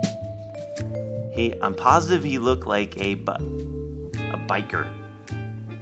He, I'm positive he looked like a, bu- a biker.